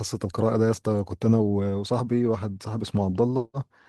حصه القراءه ده يا اسطى كنت انا و- وصاحبي واحد صاحبي اسمه عبد الله